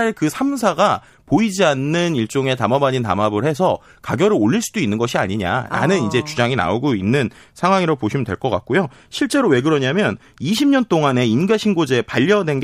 그 3사가 보이지 않는 일종의 담합 아닌 담합을 해서 가격을 올릴 수도 있는 것이 아니냐라는 아. 이제 주장이 나오고 있는 상황이라고 보시면 될 것 같고요. 실제로 왜 그러냐면 20년 동안에 인가신고제 반려된 게